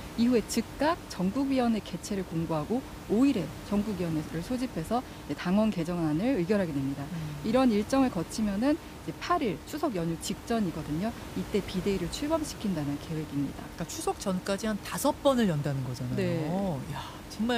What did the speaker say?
이후에 즉각 전국위원회 개최를 공고하고 5일에 전국위원회를 소집해서 이제 당원 개정안을 의결하게 됩니다. 음. 이런 일정을 거치면은 이제 8일 추석 연휴 직전이거든요. 이때 비대위를 출범시킨다는 계획입니다. 그러니까 추석 전까지 한 다섯 번을 연다는 거잖아요. 네. 야 정말